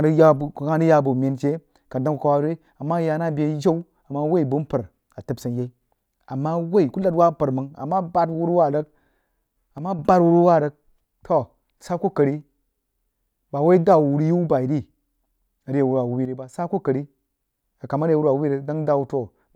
kah rig yaa boh men she a dang kwe re a mah yana baa jan ama woi bəg mpər a təb sei u yab amah woi kuh kahd wah mpər mang a mah bah wuruwah rig to sah kokari bawai dawu rig yi wuh bəi rí a rig yɛk wuruwa wubbai re bah akah mah rig yak whuwah wubbai rig a dang kuh